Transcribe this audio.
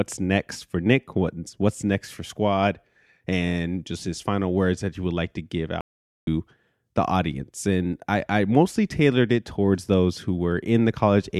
what's next for Nick? What's what's next for Squad? And just his final words that you would like to give out to the audience. And I, I mostly tailored it towards those who were in the college